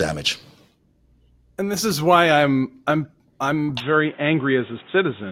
damage. And this is why I'm I'm I'm very angry as a citizen